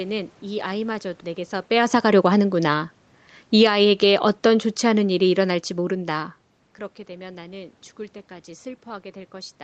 이제는 이 아이마저도 내게서 빼앗아 가려고 하는구나. 이 아이에게 어떤 좋지 않은 일이 일어날지 모른다. 그렇게 되면 나는 죽을 때까지 슬퍼하게 될 것이다.